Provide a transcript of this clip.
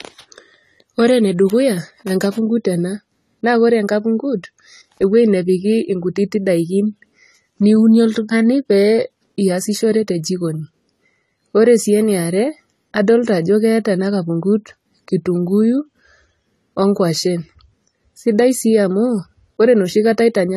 Ore ene dukuya enkapung'ut ena naa ore enkapung'ut ewueji napiki inkutitik daikin niunie oltung'ani pee iasishore te jikooni. Ore sii ene are adolita ajo keata ena kapung'ut kitunguyu o inkwashen. Sidai sii amu, ore nooshi kata